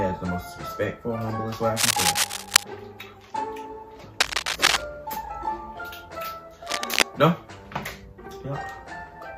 that as the most respectful, humblest way I can say it. No? Yeah.